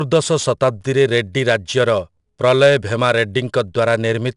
ଚତୁର୍ଦ୍ଦଶ ଶତାବ୍ଦୀରେ ରେଡ୍ଡି ରାଜ୍ୟର ପ୍ରଲୟ ଭେମା ରେଡ୍ଡୀଙ୍କ ଦ୍ୱାରା ନିର୍ମିତ